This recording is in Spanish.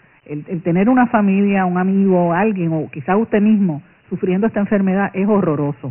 El, tener una familia, un amigo, alguien, o quizás usted mismo sufriendo esta enfermedad es horroroso.